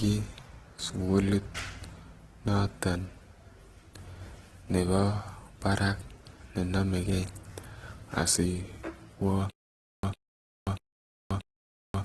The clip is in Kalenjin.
sukulit noton nebo barak nenomege ak